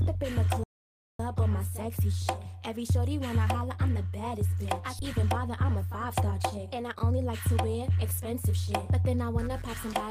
up in the club on my sexy shit. Every shorty wanna holler, I'm the baddest bitch. I tell even bother, I'm a five star chick. And I only like to wear expensive shit. But then I wanna pop somebody,